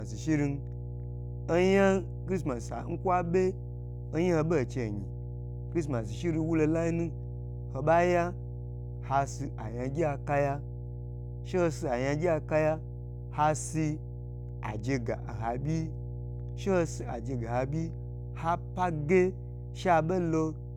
shiri wu lo layi nu oba ya hasi ayan gyi akaya, hasi aje gaho byi she hosi agye ga ho byi hapa ge she abo lo